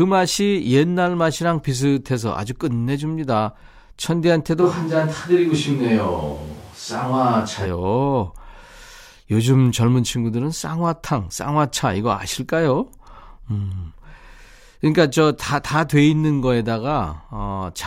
맛이 옛날 맛이랑 비슷해서 아주 끝내줍니다. 천디한테도 한 잔 타드리고 싶네요. 쌍화차요. 요즘 젊은 친구들은 쌍화탕, 쌍화차 이거 아실까요? 음, 그러니까 저 다 다 돼 있는 거에다가 어